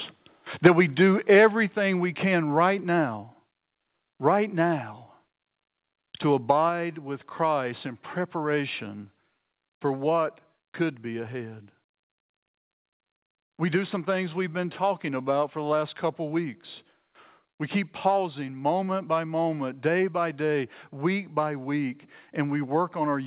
That we do everything we can right now, right now, to abide with Christ in preparation for what could be ahead. We do some things we've been talking about for the last couple weeks. We keep pausing moment by moment, day by day, week by week, and we work on our